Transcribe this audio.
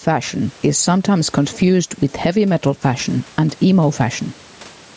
fashion is sometimes confused with heavy metal fashion and emo fashion.